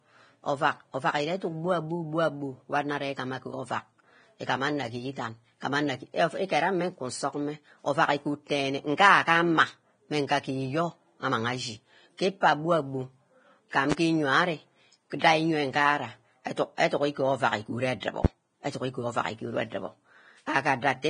ovak ovak ire edunk gbu-abu wor anor arigama agear ovak, igama anor igaer idan, igama ane-ku asugmel, ovak igob dene nfabe ama menh nga gear yoi amang ashi ke igba bu-abu igam ngee iyoi ari idai iyoi nghara, edunk edunk igear ovak igob edubor, edunk igear ovak igod edubor aga-dowor atte